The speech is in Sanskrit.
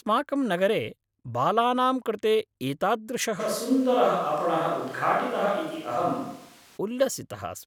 अस्माकं नगरे बालानां कृते एतादृशः सुन्दरः आपणः उद्घाटितः इति अहम् उल्लसितः